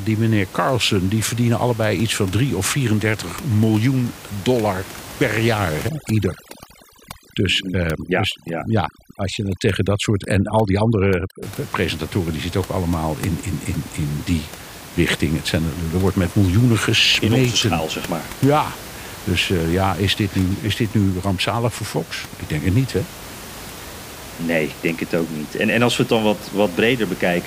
die meneer Carlson, die verdienen allebei iets van 3 of 34 miljoen dollar per jaar, hè, ieder. Dus, mm, eh, ja, dus ja. als je het tegen dat soort. En al die andere eh, presentatoren, die zitten ook allemaal in, in, in, in die richting. Het zijn, er wordt met miljoenen gesmeten. In onze schaal, zeg maar. Ja, dus ja, is dit, nu, is dit nu rampzalig voor Fox? Ik denk het niet, hè? Nee, ik denk het ook niet. En, en als we het dan wat, wat breder bekijken,